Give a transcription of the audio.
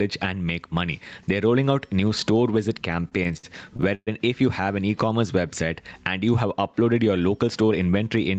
and make money. They're rolling out new store visit campaigns wherein if you have an e commerce website and you have uploaded your local store inventory